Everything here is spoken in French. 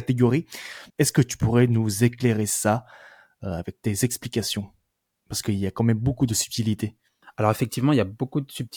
catégorie. Est-ce que tu pourrais nous éclairer ça avec tes explications Parce qu'il y a quand même beaucoup de subtilité. Alors effectivement, il y a beaucoup de